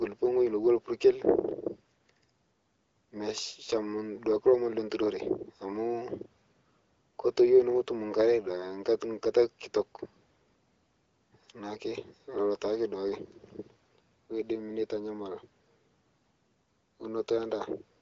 nkulupuok egwei etiua naa rpukel, meshan duake nturore amu ketoyio nemetum nkare nkata kitok. neeku lelo taake oidim neitanyamal unoto endaa.